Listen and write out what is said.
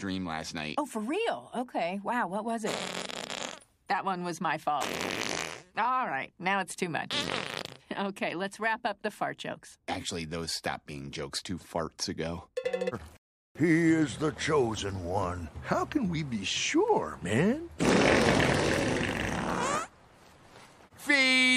dream last night. Oh, for real? Okay. Wow, what was it? That one was my fault. All right, now it's too much. Okay, let's wrap up the fart jokes. Actually, those stopped being jokes two farts ago. He is the chosen one. How can we be sure, man? Feed,